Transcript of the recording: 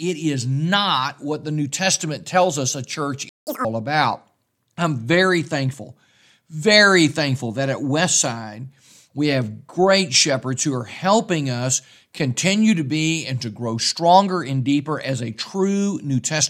It is not what the New Testament tells us a church is all about. I'm very thankful very thankful that at Westside, we have great shepherds who are helping us continue to be and to grow stronger and deeper as a true New Testament